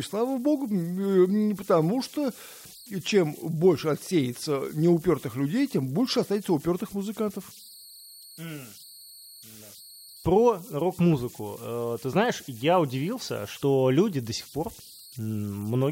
слава богу, потому что чем больше отсеется неупертых людей, тем больше останется упертых музыкантов. Mm. No. Про рок-музыку. Э, ты знаешь, я удивился, что люди до сих пор многие